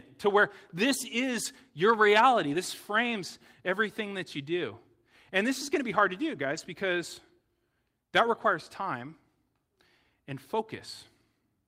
to where this is your reality. This frames everything that you do. And this is going to be hard to do, guys, because that requires time and focus.